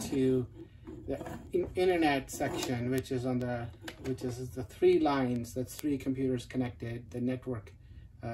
into the in internet section, which is on the, which is the three lines, that's three computers connected, the network uh,